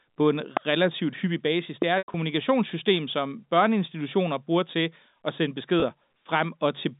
på en relativt hyppig basis. Det er et kommunikationssystem, som børneinstitutioner bruger til at sende beskeder frem og